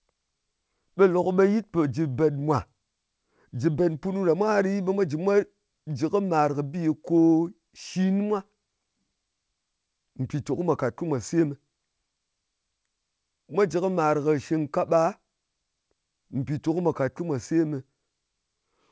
ɓe lòk ɓe yɨt pò jɨ bèt mwa. Jɨ ɓet mpunu ɗa mwa a ɗyi ɓe mwa jɨ kɨ màr kɨ bi kò shin mwa, mpìteko mwa semɨ. Mwa jɨ kɨ màr kɨ shɨngkaɓa, mpìteko mwà kàt ko mwa semɨ.